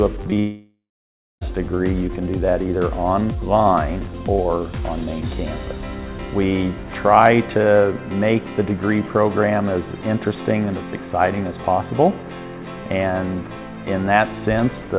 a BS MS degree, you can do that either online or on main campus. We try to make the degree program as interesting and as exciting as possible. And in that sense,